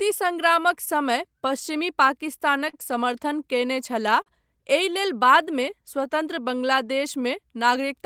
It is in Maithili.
संग्रामक समय पश्चिमी पाकिस्तानक समर्थन कयने छलाह एहि लेल बादमे स्वतन्त्र बांग्लादेशमे नागरिकतासँ